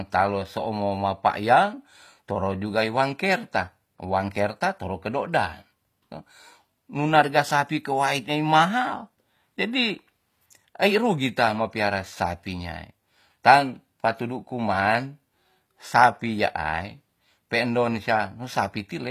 talo somo mapayang toro juga wangkeirta wangkerta toro kedo'dan mu harga sapi kuai mahal jadi ai rugi ta mapiara sapi yai tan patudu kuman sapi yaai pe'ndon sia sapi ti